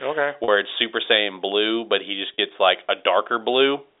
Okay. Where it's Super Saiyan Blue, but he just gets like a darker blue